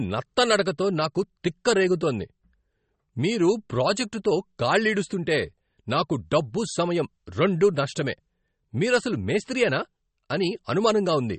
నత్తనడకతో నాకు తిక్క రేగుతోంది. మీరు ప్రాజెక్టుతో కాళ్ళీడుస్తుంటే నాకు డబ్బు సమయం రెండూ నష్టమే, మీరసలు మేస్త్రీయేనా అని అనుమానంగా ఉంది!